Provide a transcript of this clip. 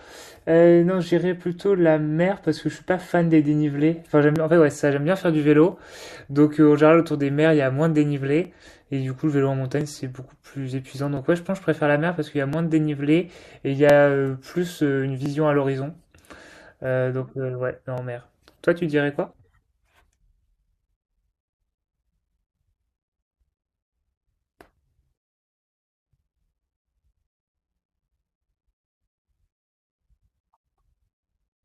Euh, non, j'irais plutôt la mer parce que je suis pas fan des dénivelés. Enfin, j'aime, en fait, ouais, ça, j'aime bien faire du vélo. Donc, euh, en général, autour des mers, il y a moins de dénivelé. Et du coup, le vélo en montagne, c'est beaucoup plus épuisant. Donc, ouais, je pense que je préfère la mer parce qu'il y a moins de dénivelé et il y a euh, plus euh, une vision à l'horizon. Euh, donc, euh, ouais, non, en mer. Toi, tu dirais quoi?